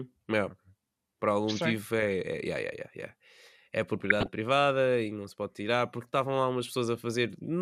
uhum. É. Por algum Estranho. motivo é, é, yeah, yeah, yeah, é propriedade privada e não se pode tirar, porque estavam lá umas pessoas a fazer, não